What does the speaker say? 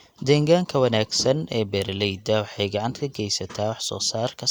Deegaanka wanaagsan ee beeraleyda waxay gacan ka geysataa waxsoosaarka